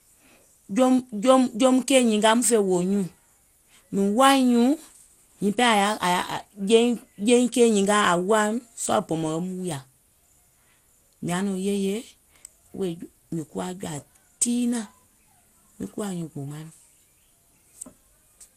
joum keì nyìnga fò wòò nyùùŋ, mùŋ woàìŋ nyùùŋ, hiŋ hiŋ pɛɛ je nyiŋ keì nyìŋ nyìngaà ȧŋ woà mùìŋ sɔɔ̀ bɔ̀mɔ̀ŋ eim wùìyà. Mìŋ yaà nɔŋ yèye, mìŋ kuwa jɔ̀à tiinàŋ, miŋ kuwa nyuùŋ kpùùmaŋ